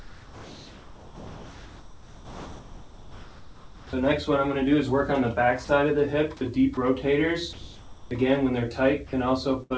So next what I'm going to do is work on the back side of the hip, the deep rotators again, when they're tight, can also put